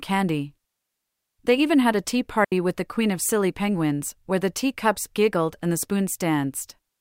candy. They even had a tea party with the Queen of Silly Penguins, where the teacups giggled and the spoons danced.